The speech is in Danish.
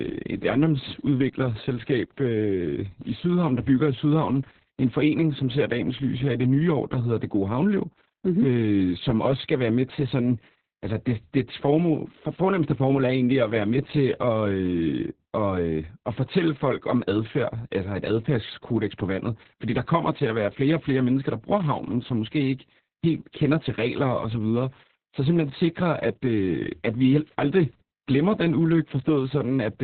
et ejendomsudviklerselskab øh, i Sydhavn, der bygger i Sydhavnen, en forening, som ser dagens lys her i det nye år, der hedder Det Gode Havnliv, mm-hmm. øh, som også skal være med til sådan altså det, dets formål, for, fornemmeste formål er egentlig at være med til at, øh, og, øh, at fortælle folk om adfærd, altså et adfærdskodex på vandet. Fordi der kommer til at være flere og flere mennesker, der bruger havnen, som måske ikke helt kender til regler og så videre. Så simpelthen sikre, at, øh, at vi aldrig glemmer den ulykke, forstået sådan, at,